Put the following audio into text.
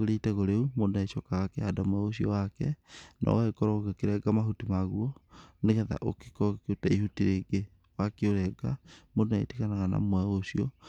itegũ rĩu, mũndũ nĩagĩcokaga agakĩhanda mwaũ ũcio wake, na ũgaĩkorwo ũgĩkĩrenga mahuti maguo, nĩgetha ũgĩkorwo ũkĩruta ihuti rĩngĩ. Wakĩũrenga, mũndũ nĩ agĩtiganaga na mwaũ ũcio